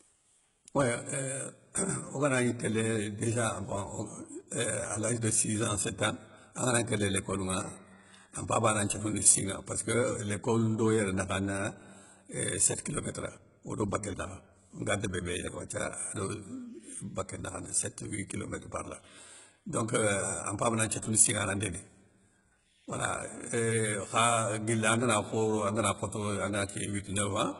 Wéya eeeuhh ogana gni télé déja bon a lage de sizan sétan, angana gni télé lécolou ŋa an mpabana nthiotoundini sinŋa passkeu lécolou ndo yér nakhane éuuh sétte kilométra odo bakél nakha, nga débé bé yér wathia, ado bakél nakhani sétte wi kilométre par la, donc an mpabe na nthiotoundi sinŋa ana ndéni, wala euuuhh guili angana khoro, angana khoto angana kigné wite neuvan,